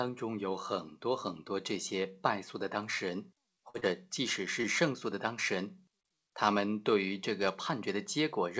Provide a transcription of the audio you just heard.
当中，有很多很多这些败诉的当事人，或者即使是胜诉的当事人，他们对于这个判决的结果